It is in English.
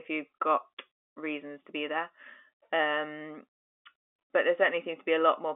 if you've got reasons to be there. Um, but there certainly seems to be a lot more